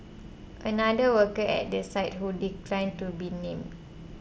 another worker at the site who declined to be named